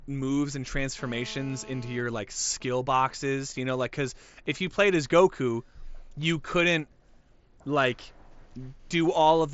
moves and transformations into your like skill boxes, you know, like cuz if you played as Goku, you couldn't like do all of